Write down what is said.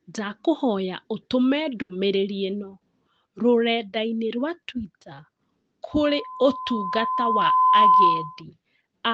Ndakũhoya ũtũme ndũmĩrĩri ĩno rũrenda-inī rũa tũita kurĩ ũtungata wa agendĩ ma